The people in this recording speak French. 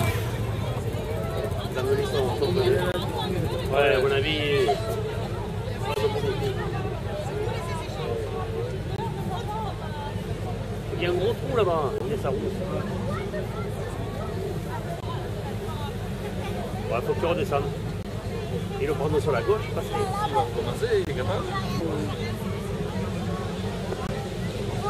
vu Ouais, à mon avis. Il y a un gros trou là-bas, il y a sa roue. Ouais, faut que tu redescendes. Et le prendre sur la gauche, parce que. Il va recommencer, il est capable.